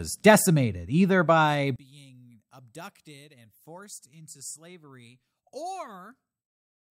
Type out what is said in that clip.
decimated either by being abducted and forced into slavery or